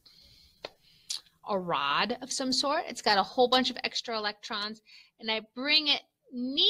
a rod of some sort. It's got a whole bunch of extra electrons, and I bring it